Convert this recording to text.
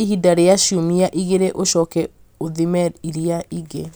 ihinda rĩa ciumia igĩrĩ ũcoke ũthime iria rĩngĩ